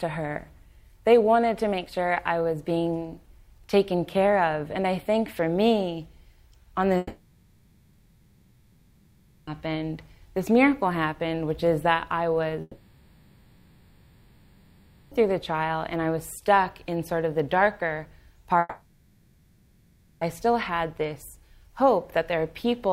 to her. They wanted to make sure I was being taken care of. And I think for me, on the happened, this miracle happened, which is that I was through the trial and I was stuck in sort of the darker parts I still had this hope that there are people